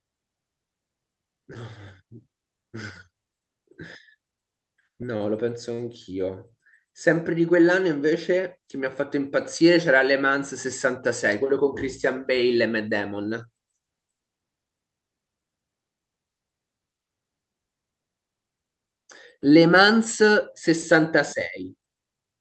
No, lo penso anch'io. Sempre di quell'anno invece che mi ha fatto impazzire c'era Le Mans 66, quello con Christian Bale e Matt Damon. Le Mans 66,